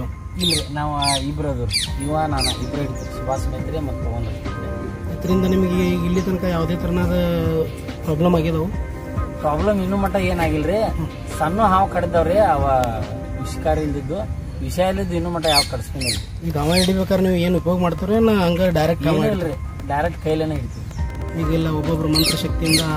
ಇಲ್ಲ ನಾವು ಇಬ್ಬರು ಅದು ಇವ ನಾನು ಇಬ್ಬರು ಹಿಡಿತೀವಿ ಸುಭಾಷ್ ಮೇತ್ರಿ ಮತ್ತು ಪವನ್ ಇದರಿಂದ ನಿಮಗೆ ಇಲ್ಲಿ ತನಕ ಯಾವುದೇ ಥರನಾದ ಪ್ರಾಬ್ಲಮ್ ಆಗಿದವು ಪ್ರಾಬ್ಲಮ್ ಇನ್ನೂ ಮಟ್ಟ ಏನಾಗಿಲ್ಲ ರೀ ಸಣ್ಣ ಹಾವು ಕಡ್ದವ್ರಿ ಅವ ವಿಷಕಾರ ಇಲ್ದಿದ್ದು ವಿಷ ಇಲ್ಲದ್ದು ಇನ್ನೂ ಮಟ್ಟ ಯಾವ ಕಡಿಸ್ಕೊಂಡಿಲ್ಲ ಈಗ ಹಾವು ಹಿಡಿಬೇಕಾದ್ರೆ ನೀವು ಏನು ಉಪಯೋಗ ಮಾಡ್ತೀರಿ ನಾ ಹಂಗೆ ಡೈರೆಕ್ಟ್ ಇಲ್ಲ ರೀ ಡೈರೆಕ್ಟ್ ಕೈಲೇನೆ ಹಿಡಿತೀವಿ ಈಗೆಲ್ಲ ಒಬ್ಬೊಬ್ರು ಮಂತ್ರ ಶಕ್ತಿಯಿಂದ